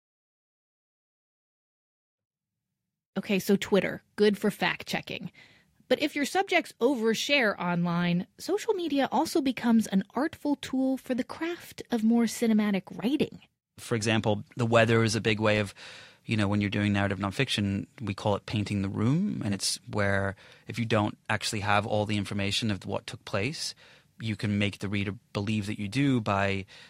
where where some of these things um, line up. Okay, so Twitter, good for fact checking. But if your subjects overshare online, social media also becomes an artful tool for the craft of more cinematic writing. For example, the weather is a big way of you know, when you're doing narrative nonfiction, we call it painting the room. And it's where if you don't actually have all the information of what took place, you can make the reader believe that you do by